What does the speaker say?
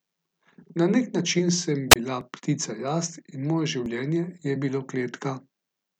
Na neki način sem bila ptica jaz in moje življenje je bilo kletka.